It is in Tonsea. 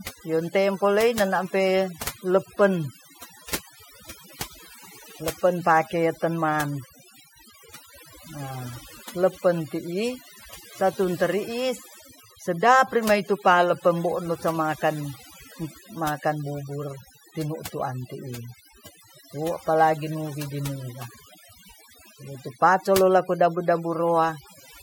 yun tempo lei nanampe lepen lepen pakeimteman a lepen tii satun teriis sedap rimai tu palempom mbodo samaken makan bubur tinutuan tiin wu apalagi nu'widi numuga wutupacolloko dabu-dabu roa